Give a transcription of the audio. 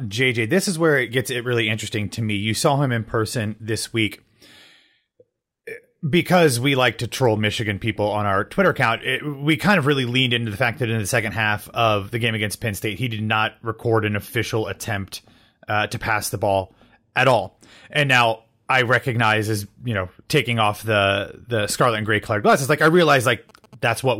JJ, this is where it gets it really interesting to me. You saw him in person this week because we like to troll Michigan people on our Twitter account, it, we kind of really leaned into the fact that in the second half of the game against Penn State, he did not record an official attempt uh, to pass the ball at all. And now I recognize as you know taking off the the scarlet and gray colored glasses. Like I realize, like that's what